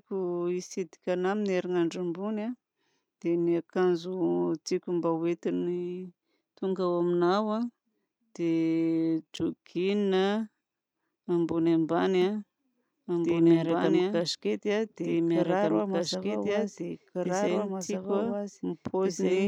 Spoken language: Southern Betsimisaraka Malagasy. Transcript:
hitsidika anahy amin'ny herinandro ambony dia ny akanjo tiako mba ho entiny tonga ao aminahy ao dia jogging ambony ambany dia miaraka amin'ny casquette dia kiraro mazava ho azy dia zay no tiako ny paoziny